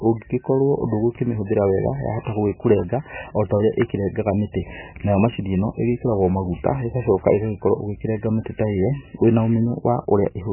Ũngĩgĩkorwo ndũgũkĩmĩhũthĩra wega yahota gũgĩkũrenga o ta ũrĩa ĩkĩrengaga mĩtĩ. Nayo macini ĩno ĩgĩĩkĩragwo maguta, ĩgacoka ĩgagĩkorwo ũgĩkĩrenga mĩtĩ ta ĩyo wĩna ũmenyo wa ũrĩa